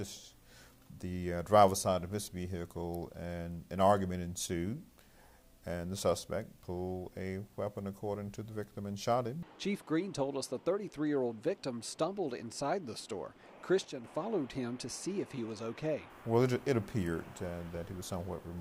his the uh, driver side of his vehicle and an argument ensued and the suspect pulled a weapon according to the victim and shot him. Chief Green told us the 33-year-old victim stumbled inside the store. Christian followed him to see if he was okay. Well, it, it appeared uh, that he was somewhat